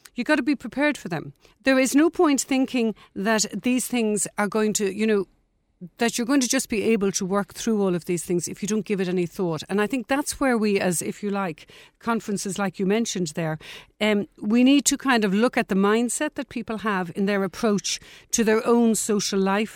You've got to be prepared for them. There is no point thinking that these things are going to, you know, that you're going to just be able to work through all of these things if you don't give it any thought. And I think that's where we, as if you like, conferences like you mentioned there, um, we need to kind of look at the mindset that people have in their approach to their own social life